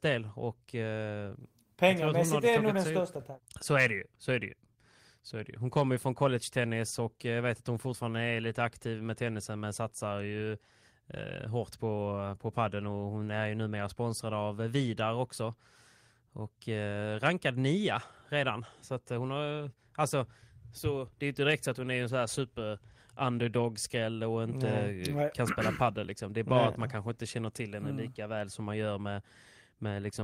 del. eh, Pengamässigt är det nog den största. Tack. Så är det ju. Så är det ju. Så är det ju. Hon kommer ju från college-tennis och eh, jag vet att hon fortfarande är lite aktiv med tennisen men satsar ju eh, hårt på, på padden och hon är ju numera sponsrad av Vidar också. Och eh, rankad nia redan. Så att hon har, alltså så det är inte direkt så att hon är en så här super underdog-skräll och inte Nej. kan spela padel. Liksom. Det är bara Nej. att man kanske inte känner till henne mm. lika väl som man gör med, med liksom